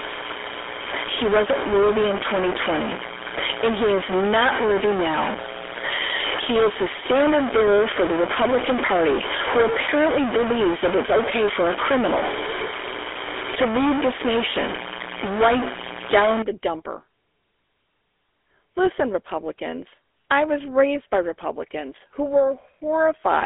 He wasn't worthy in 2020, and he is not worthy now. He is the standard bearer for the Republican Party, who apparently believes that it's okay for a criminal to lead this nation right down the dumper. Listen, Republicans, I was raised by Republicans who were horrified